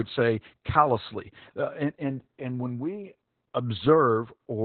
say, callously. Uh, and, and, and when we observe or